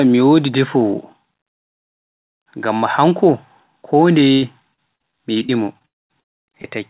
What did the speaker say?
mi wodi ndefoowoo, ngamma hannko kondeye mi yiɗimo e takki